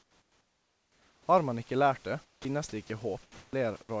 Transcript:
Har man ikke lært det, finnes det ikke håp, ler